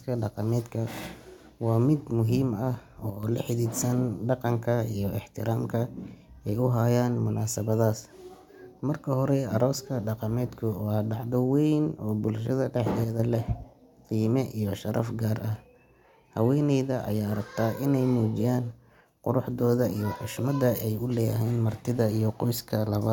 daqamedka waa mid muhiim ah oo xidhiidhsan dhaqanka iyo ixtiraamka ay u hayaan munaasabaddaas. Marka hore, arooska daqamedku waa dhacdo weyn oo bulshada dhexdeeda leh qiime iyo sharaf gaar ah, haweneyda ayaa rabta inay muujiyaan quruxdooda iyo xushmadda ay u hayaan martida iyo qoyska labada